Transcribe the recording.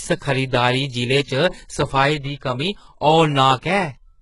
इस खरीददारी जि'ले च सफाई दी कमी हौलनाक ऐ।